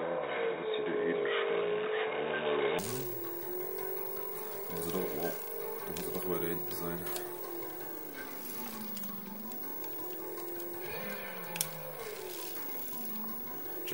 ja, das ist hier der Edelstein. Schauen wir mal rum. Da muss er doch, wow, da muss er doch weiter hinten sein.